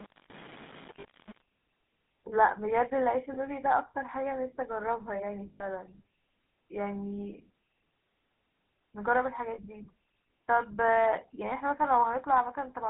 لا بجد العيش النوبي ده أكتر حاجة نفسي أجربها يعني فعلا يعني نجرب الحاجات دي طب آه، يعني احنا مثلا لو هنطلع مثلا تبع